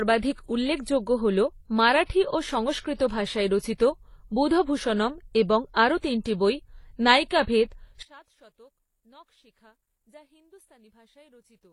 সর্বাধিক উল্লেখযোগ্য হল মারাঠি ও সংস্কৃত ভাষায় রচিত বুধভূষণম এবং আরও তিনটি বই, নায়িকাভেদ, সাতশতক, নখশিখা যা হিন্দুস্তানি ভাষায় রচিত।